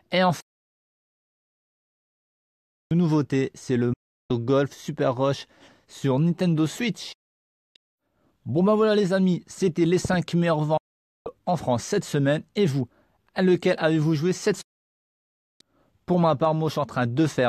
Et enfin, nouveauté, c'est le Golf Super Rush sur Nintendo Switch. Bon ben voilà les amis, c'était les 5 meilleures ventes en France cette semaine, et vous, à lequel avez-vous joué cette Pour ma part, moi je suis en train de faire